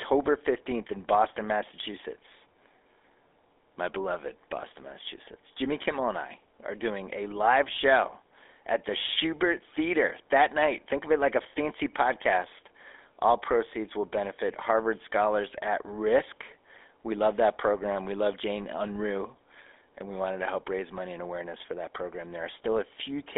October 15th, in Boston, Massachusetts. My beloved Boston, Massachusetts. Jimmy Kimmel and I are doing a live show at the Shubert Theater that night. Think of it like a fancy podcast. All proceeds will benefit Harvard Scholars at Risk. We love that program. We love Jane Unrue and we wanted to help raise money and awareness for that program. There are still a few